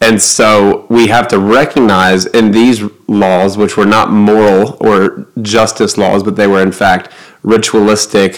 And so we have to recognize in these laws, which were not moral or justice laws, but they were in fact ritualistic